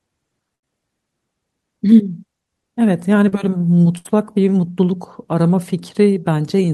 Evet yani böyle mutlak bir mutluluk arama fikri bence